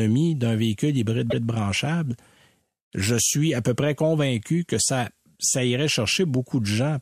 d'un véhicule hybride branchable, je suis à peu près convaincu que ça, ça irait chercher beaucoup de gens.